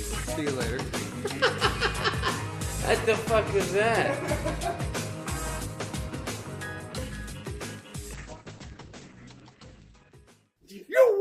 See you later. what the fuck is that? You